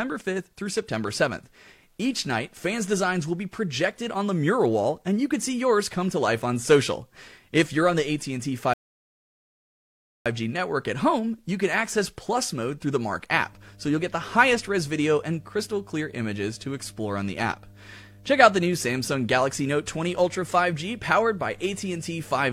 5th through September 7th. Each night, fans' designs will be projected on the mural wall, and you could see yours come to life on social. If you're on the AT&T 5G network at home, you can access Plus Mode through the Mark app, so you'll get the highest res video and crystal clear images to explore on the app. Check out the new Samsung Galaxy Note 20 Ultra 5G powered by AT&T 5G.